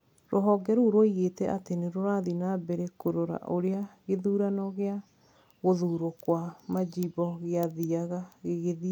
Rũhonge rũu rũoigĩte atĩ nĩ rurathiĩte na mbere kũrora ũrĩa gĩthurano gĩa gũthurwo kwa manjimbo gĩathiaga gĩgĩthiĩ